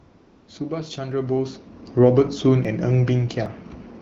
Subhas Chandra Bose Robert Soon and Ng Bee Kia